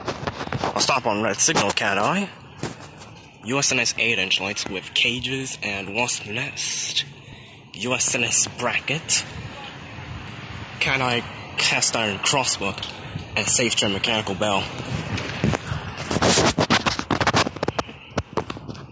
I'll stop on red signal cat eye. US&S 8 inch lights with cages and wasp nest. US&S bracket. Cat eye cast iron crossbow and safe Safetran mechanical bell.